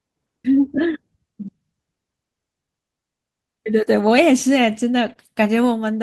对对对，我也是诶，真的感觉我们